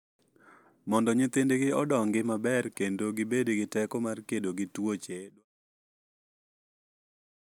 Mondo nyithindgi odongi maber kendo gibed gi teko mar kedo gi tuoche, dwarore ni gichiem maber.